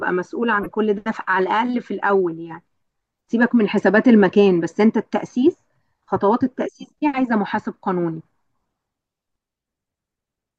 يبقى مسؤول عن كل ده في- على الاقل في الاول يعني سيبك من حسابات المكان بس انت التأسيس خطوات التأسيس دي عايزة محاسب قانوني